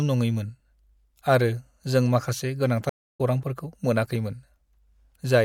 नङैमोन, आरो जों माखासे गोनांथार खौरांफोरखौ मोनाखैमोन, जाय